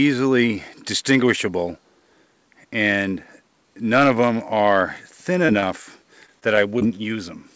easily distinguishable and none of them are thin enough that I wouldn't use them.